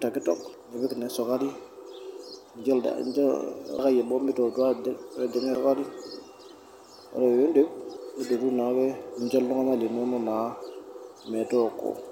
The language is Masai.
pitokitok nipik naa esukari nincho oldekai obo mitotua pejing' aa esukari, ore pidip nidotu naake nincho iltung'ana linono naa metoko.